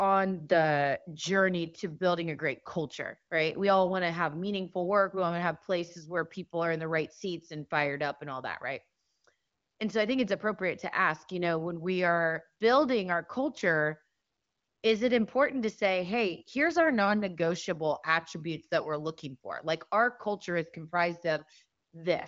on the journey to building a great culture right we all want to have meaningful work we want to have places where people are in the right seats and fired up and all that right and so i think it's appropriate to ask you know when we are building our culture is it important to say hey here's our non-negotiable attributes that we're looking for like our culture is comprised of this